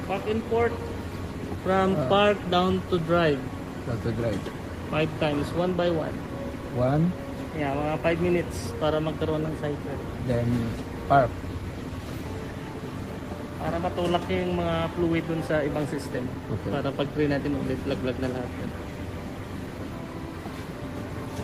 import from uh, park down to drive. Down to drive. Five times, one by one. One? Yeah, mga five minutes para magkaroon ng cycle. Then, park. Para matulak yung mga fluid dun sa ibang system. Okay. Para pag-train natin ulit, laglag na lahat. Yun.